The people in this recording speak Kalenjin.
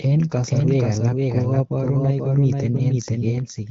en kasorwek alak ko kaborunoik komiten en